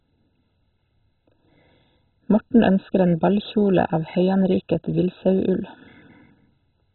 Morten ønsker en ballkjole av høyanriket villsauull.